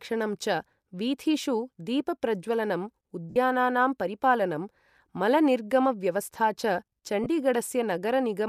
रक्षणं च, वीथीषु दीप प्रज्ज्वलनम्, उद्यानानां परिपालनं, मलनिर्गम व्यवस्था च चण्डीगढस्य नगर